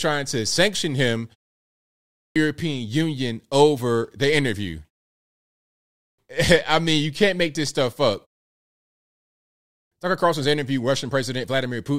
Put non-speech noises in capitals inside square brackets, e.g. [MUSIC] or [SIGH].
trying to sanction him European Union over the interview. [LAUGHS] I mean, you can't make this stuff up. Tucker Carlson's interview, Russian President Vladimir